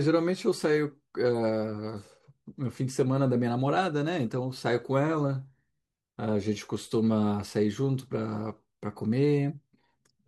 geralmente eu saio ah, no fim de semana da minha namorada, né? Então eu saio com ela, a gente costuma sair junto pra, pra comer,